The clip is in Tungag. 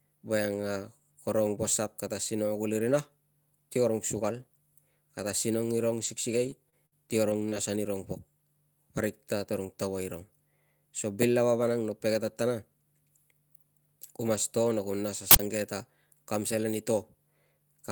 voiang a karung vosap kata asinong a kuli rina si karong sukal, kata asinong irong siksikei ti karong nas anirong pok, parik ta tarung tava irung. So bil lava vanang, no pege ta tana, ku mas to na ku nas asuangke ta kam selen i to ka